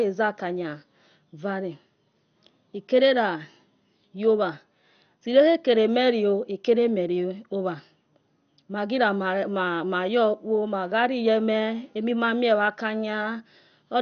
ohozi akanya uare. ikolelo yowa, itse lekua kalemare oh eketemere wa. magila. magokpo. makhaliyeme, emi mamie wa akanya.